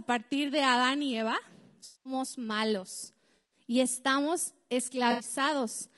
partir de Adán y Eva, somos malos y estamos esclavizados